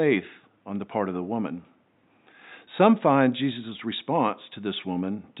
faith on the part of the woman. Some find Jesus' response to this woman